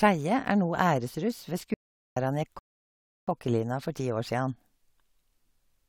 Skeie er no æresruss ved der han gjekk kokkelina for ti år sidan.